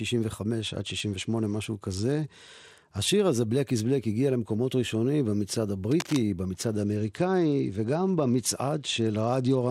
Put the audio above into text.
מ-65 עד 68, משהו כזה. השיר הזה, בלק איז בלק, הגיע למקומות ראשונים במצעד הבריטי, במצעד האמריקאי, וגם במצעד של רדיו